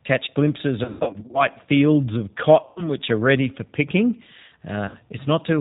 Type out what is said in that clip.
catch glimpses of, of white fields of cotton which are ready for picking. Uh, it's not too